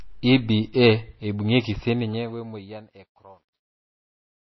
EBA eibungieki sininye wemoyian e Crohn's.